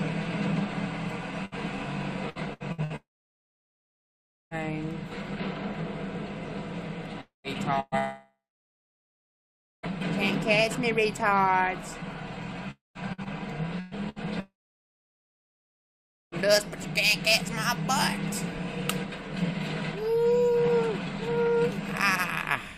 anything. Retards. Can't catch me, retards. dust, but you can't catch my butt. Ah.